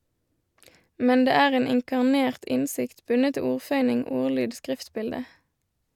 Men det er en inkarnert innsikt, bundet til ordføyning, ordlyd, skriftbilde.